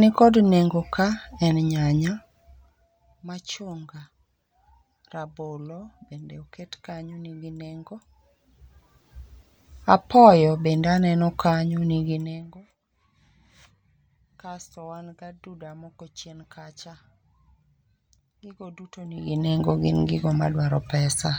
ni gi nengo ka en nyanya, machunga, rabolo bende oket kanyo ni gi nengo apoyo bende ni kanyo ni gi nengo kasto wan gi aduda moko chien ka cha gigo duto ni gi nengo gin gi go ma dwa pesa